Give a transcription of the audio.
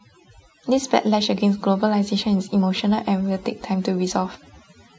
this backlash against globalisation is emotional and will take time to resolve